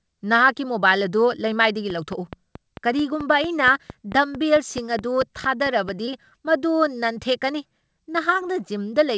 ꯅꯍꯥꯛꯀꯤ ꯃꯣꯕꯥꯏꯜ ꯑꯗꯨ ꯂꯩꯃꯥꯏꯗꯒꯤ ꯂꯧꯊꯣꯛꯎ, ꯀꯔꯤꯒꯨꯝꯕ ꯑꯩꯅ ꯗꯝꯕꯦꯜꯁꯤꯡ ꯑꯗꯨ ꯊꯥꯗꯔꯕꯗꯤ ꯃꯗꯨ ꯅꯟꯊꯦꯛꯀꯅꯤ, ꯅꯍꯥꯛꯅ ꯖꯤꯝꯗ